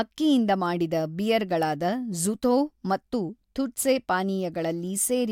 ಅಕ್ಕಿಯಿಂದ ಮಾಡಿದ ಬಿಯರ್‌ಗಳಾದ ಝುಥೋ ಮತ್ತು ಥುಟ್ಸೆ ಪಾನೀಯಗಳಲ್ಲಿ ಸೇರಿವೆ.